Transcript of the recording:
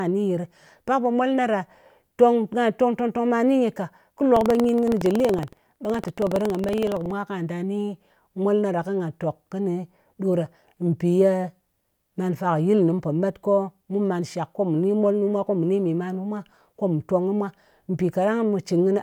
kani yɨ ɗɨ. Pak ɓe mol na ɗa tong, nga tong-tong-tong ɓe nga ni nyɨ ka, ɓe kɨ lok ɓe nyin kɨnɨ jɨ le ngan. Ɓe nga lɨ te, to beri nga me yɨl kɨ mwa kwa nga nimolna ɗa, ko nga tok kɨni ɗo ɗa. Mpi ye manufa kɨ yɨl mu po met ko mu man shak, ko mu ni molnu mwa, ko mu ni mì manu mwa, ko mu tong kɨ mwa. Mpì kaɗang nga po cɨn kɨnɨ